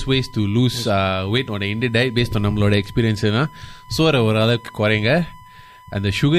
ways to lose weight on a Indian diet based on நம்மளோட எக்ஸ்பீரியன்ஸ்னா சோரை ஓரளவுக்கு குறைங்க அந்த சுகரி